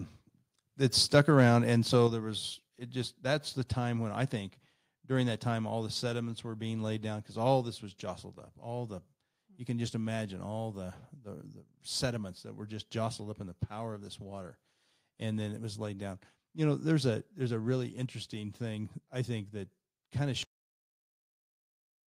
it stuck around, and so there was it just that's the time when I think during that time all the sediments were being laid down because all this was jostled up, all the you can just imagine all the, the, the sediments that were just jostled up in the power of this water and then it was laid down you know there's a there's a really interesting thing i think that kind of think